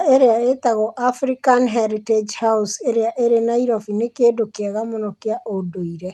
ĩrĩa ĩtagwo African Heritage House ĩrĩa ĩrĩ Nairobi nĩ kĩndũ kĩega mũno kĩa ũndũire.